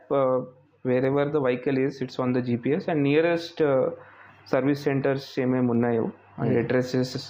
wear ever the vehicle is it's on the GPS and nearest service centres ఏమేమి ఉన్నాయో and addresses